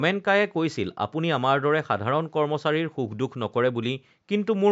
ৰমেন কায়ে কৈছিল আপুনি আমাৰ দৰে সাধাৰণ কৰ্মচাৰীৰ সুখদুখ নকৰে বুলি কিন্তু মোৰ